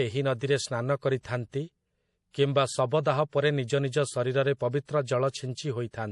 ଏହି ନଦୀରେ ସ୍ନାନ କରିଥାନ୍ତି କିମ୍ବା ଶବଦାହ ପରେ ନିଜନିଜ ଶରୀରରେ ପବିତ୍ର ଜଳ ଛିଞ୍ଚି ହୋଇଥାନ୍ତି